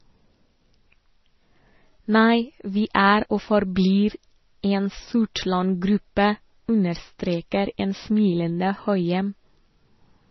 - Nei, vi er og forblir en Sortland-gruppe, understreker en smilende Høyem.